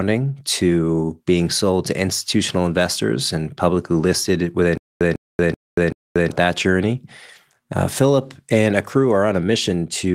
founding to being sold to institutional investors and publicly listed within about that journey. Uh, Philip and AQRU are on a mission to